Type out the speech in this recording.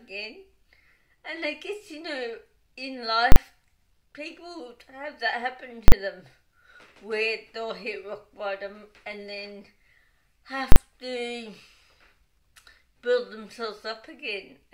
again. And I guess, you know, in life, people have that happen to them where they'll hit rock bottom and then have to build themselves up again